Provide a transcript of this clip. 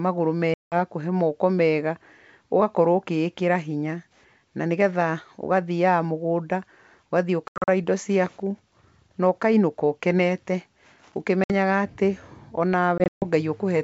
magúũũ mega, agakũhe moko mega, ũgakorwo ũkĩĩkĩra hinya, na nĩ getha ũgathiaga mũgũnda ũgathiĩ ũkarora indo ciaku na ũkainũka ũkenete ũkĩmenyaga atĩ onawe no Ngai ũkũhete